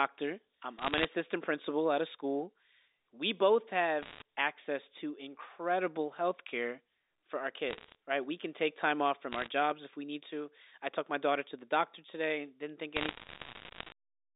doctor, I'm, I'm an assistant principal at a school. We both have access to incredible healthcare for our kids, right? We can take time off from our jobs if we need to. I took my daughter to the doctor today and didn't think anything of it not